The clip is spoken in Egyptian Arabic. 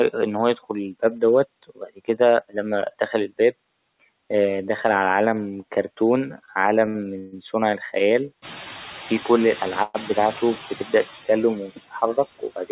ـ هو يدخل الباب دوت وبعد كده لما دخل الباب دخل على عالم كرتون عالم من صنع الخيال فيه كل الألعاب بتاعته بتبدأ تتكلم وبتتحرك وبعدين